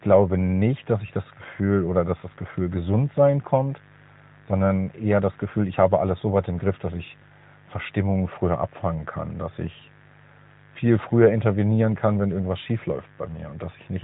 glaube nicht, dass ich das Gefühl oder dass das Gefühl gesund sein kommt, sondern eher das Gefühl, ich habe alles so weit im Griff, dass ich Verstimmungen früher abfangen kann, dass ich viel früher intervenieren kann, wenn irgendwas schief läuft bei mir und dass ich nicht